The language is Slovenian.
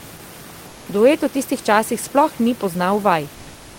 Duet v tistih časih sploh ni poznal vaj.